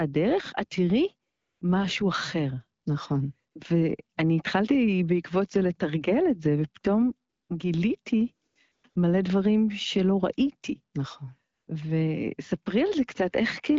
הדרך, את תראי משהו אחר. נכון. ואני התחלתי בעקבות זה לתרגל את זה, ופתאום גיליתי מלא דברים שלא ראיתי. נכון. וספרי על זה קצת, איך כאילו